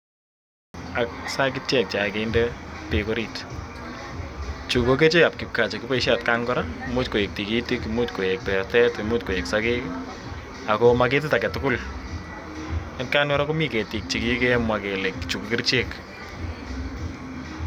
ak sakitiek che kakinde peek orit. Chu ko kerichek ap kipkaa che kipaishen atkan kora. Imuchi koek tigitik, imuch koek pertet, imuch koek sakek i, ako ma ketit age tugul. Atkan kora komi ketiik che kikemwa kele chu ko kerichek